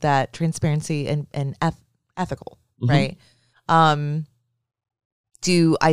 that transparency and and eth- ethical, mm-hmm. right? Um, do I